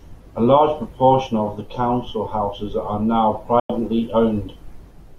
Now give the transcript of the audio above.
A large proportion of the council houses are now privately owned.